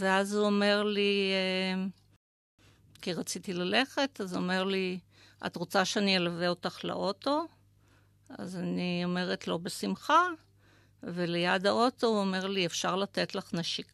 ואז הוא אומר לי, אה, כי רציתי ללכת, אז הוא אומר לי, את רוצה שאני אלווה אותך לאוטו? אז אני אומרת לו, בשמחה. וליד האוטו הוא אומר לי, אפשר לתת לך נשיקה?